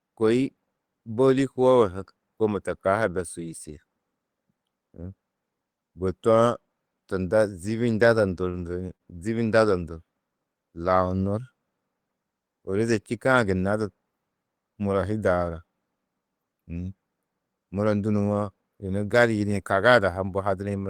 kôi bôli kubogo na kômo ta kaa ha bes su yîsi. Bôtu-ã tunda zîbi ndado ndur, lau nur, ôroze čîkã gunna du muro daaru, muro ndû nuwo, yunu gali yidĩ kaga ada ha mbo hadirĩ muro